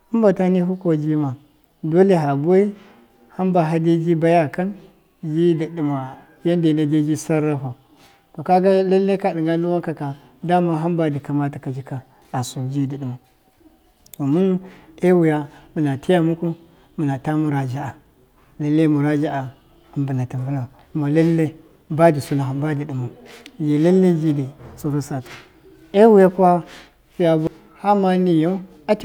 Hamba ta nifu kuwa jima, dole fa buwaya hamba hadeji ya kan ji dɨɗɨma yadda debi sarrafa, to kaga lalle ka ɗɨnga ndu wankaka dama hamba dɨ kamataka jika a sɨn ji dɨ ɗɨmau domɨn ewu ya mɨna tiya mukwu mɨnata muraja'a lalle muraja'a a mbɨnata mbɨnau kuma lalle badɨ sɨna badɨ ɗɨmau lalle ji dɨ tsɨrusa tu ewuya kuma fiya fama ninyau a